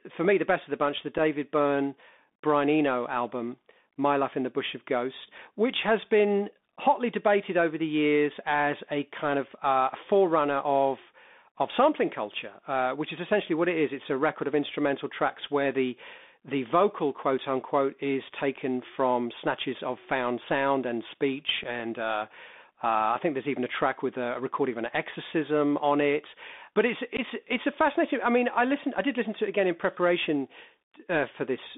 for me, the best of the bunch, the David Byrne Brian Eno album, My Life in the Bush of Ghosts, which has been hotly debated over the years as a kind of uh, forerunner of of sampling culture, uh, which is essentially what it is. It's a record of instrumental tracks where the the vocal quote unquote is taken from snatches of found sound and speech and. Uh, uh, I think there's even a track with a recording of an exorcism on it, but it's it's it's a fascinating. I mean, I listened, I did listen to it again in preparation uh, for this